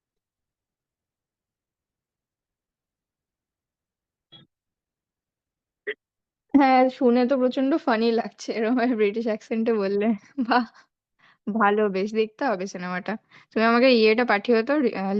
হ্যাঁ শুনে তো প্রচন্ড ফানি লাগছে এরকম ব্রিটিশ অ্যাকসেন্টে বললে বাহ ভালো বেশ দেখতে হবে সিনেমাটা তুমি আমাকে ইয়েটা পাঠিও তো